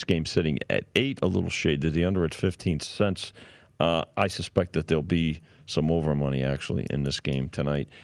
game sitting at eight, a little shade to the under at 15 cents. Uh, I suspect that there'll be some over money actually in this game tonight.